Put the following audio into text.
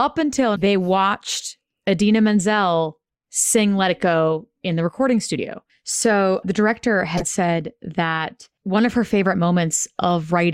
up until they watched Idina Menzel sing Let It Go in the recording studio. So the director had said that one of her favorite moments of